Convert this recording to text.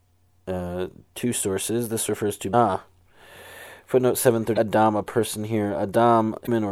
uh, two sources. This refers to Binah. Footnote 739 Adam, a person here? Adam, human or